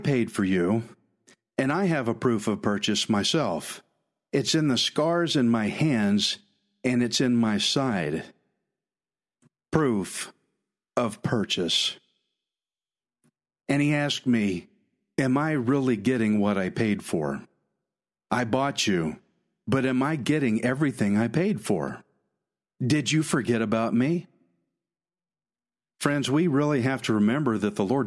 paid for you, and I have a proof of purchase myself. It's in the scars in my hands, and it's in my side. Proof of purchase. And he asked me, Am I really getting what I paid for? I bought you, but am I getting everything I paid for? Did you forget about me? Friends, we really have to remember that the Lord